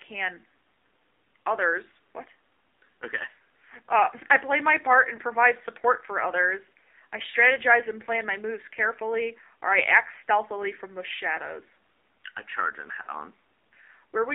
can. Others. What? Okay. Uh, I play my part and provide support for others. I strategize and plan my moves carefully, or I act stealthily from the shadows. I charge in head on. Where would